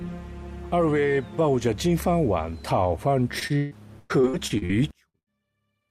二位抱着金饭碗讨饭吃，何其愚蠢！此